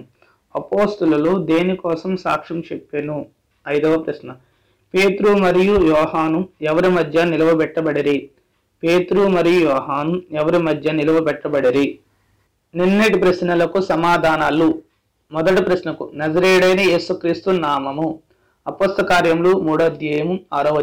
అపోస్తులు దేనికోసం సాక్ష్యం చెప్పాను ఐదవ ప్రశ్న పేతృ మరియు యోహాను ఎవరి మధ్య నిలవబెట్టబడరి పేతృ మరియు యోహాను ఎవరి మధ్య నిలవబెట్టబడరి నిన్నటి ప్రశ్నలకు సమాధానాలు మొదటి ప్రశ్నకు నజరేడైన యేసుక్రీస్తు నామము అపస్తకార్యములు మూడో అధ్యాయము ఆరో